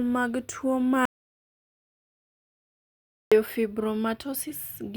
mag tuo mar myofibromatosis